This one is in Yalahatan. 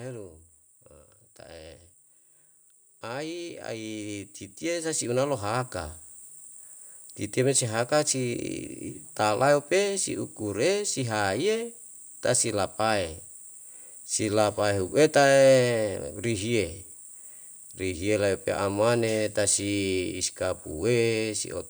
helu, ta'e ai ai titiye sai unono haka, titiye me si haka si talau pe si ukure si haiye, tae silapae, si lapae otae rihiye, rihiye leipe amane tae si iskap ue, si